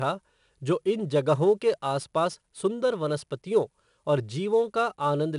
था, जो इस जगह के आसपास सुंदर वनस्पतियों और जीवों का आनंद